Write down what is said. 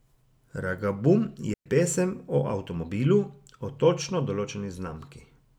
Ragabum je pesem o avtomobilu, o točno določeni znamki.